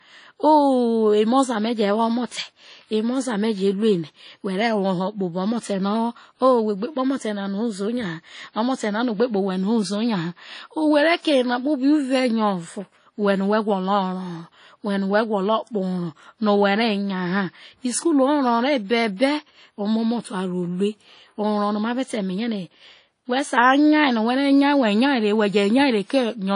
ooo eme o je wo omote eme oza me je ru ene ooo who gbe kpe omote na no ha uzo nya ha yo who gbe kpe omote na no ha uzo nya ha who re ke oyena kpobi uve novo who no who gwolo isukulu orro ro be be omomoto a rro nya kiyo